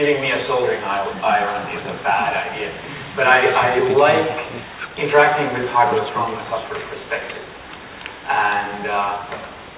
giving me a soldering iron is a bad idea. But I, I like interacting with hardware from a software perspective. And uh,